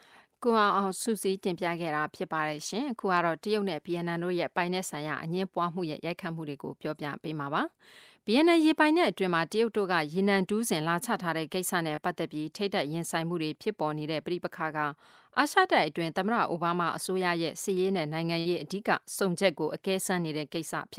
ကိုအောင်အောင်စုစည်းတင်ပြခဲ့တာဖြစ်ပါတယ်ရှင်။အခုကတော့တရုတ်နဲ့ဗီယက်နမ်တို့ရဲ့ပိုင်နက်ဆိုင်ရာအငင်းပွားမှုရဲ့ရိုက်ခတ်မှုတွေကိုပြောပြပေးမှာပါ။ဗီယက်နမ်ရေပိုင်နက်အတွင်းမှာတရုတ်တို့ကရေနံတူးစင်လာချထားတဲ့ကိစ္စနဲ့ပတ်သက်ပြီးထိတ်တက်ရင်ဆိုင်မှုတွေဖြစ်ပေါ်နေတဲ့ပြည်ပခါကအာရှတိုက်အတွင်းသမ္မတအိုဘားမားအစိုးရရဲ့စီးရေးနဲ့နိုင်ငံရေးအဓိကစုံချက်ကိုအကဲဆန်းနေတဲ့ကိစ္စဖြ